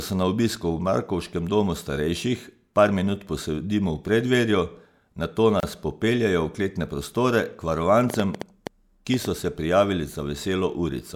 so na obisku v markovškem domu starejših, par minut posedimo v preddverju, nato nas popeljejo v kletne prostore, k varovancem, ki so se prijavili za veselo urico.